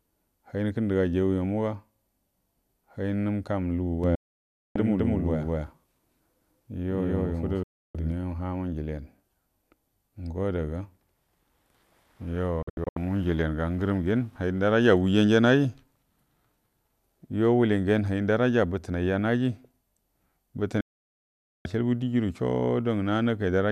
hainə kəndəga jauyo muga hainə num kam lugugoya dumu lugu gaya yoyu ngə fuduru duniyama hama njiliyanə ngo adaga yo yomu nji liyanə ga ngəram ngen hayinə daraja njanaja naji yo wuli nganə hainə daraja bətənaija naji hətənaima ashulbu diben choot rangə naga nakai